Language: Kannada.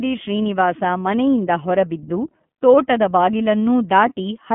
ಶ್ರೀನಿವಾಸ ಮನೆಯಿಂದ ಹೊರಬಿದ್ದು, ತೋಟದ ಬಾಗಿಲನ್ನೂ ದಾಟಿ